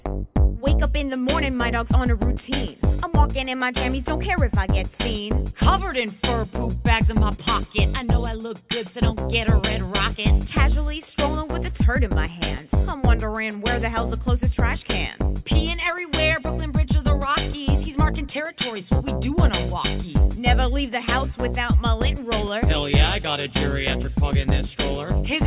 Wake up in the morning, my dog's on a routine. I'm walking in my jammies, don't care if I get seen. Covered in fur poop bags in my pocket. I know I look good, so don't get a red rocket. Casually strolling with a turd in my hand. I'm wondering where the hell's the closest trash can. Peeing everywhere, Brooklyn Bridge or the Rock territories what we do on our walkies. Never leave the house without my lint roller. Hell yeah, I got a geriatric pug in this stroller. His